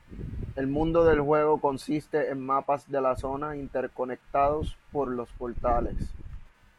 El mundo del juego consiste en mapas de la zona interconectados por los portales.